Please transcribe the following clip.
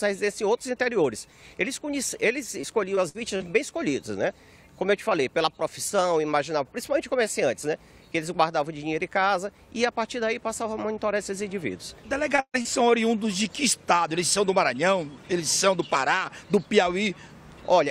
à residência em outros interiores. Eles, eles escolhiam as vítimas bem escolhidas, né? Como eu te falei, pela profissão, imaginava, principalmente comerciantes, né? Que eles guardavam dinheiro em casa e a partir daí passavam a monitorar esses indivíduos. Delegado, eles são oriundos de que estado? Eles são do Maranhão? Eles são do Pará? Do Piauí? Olha,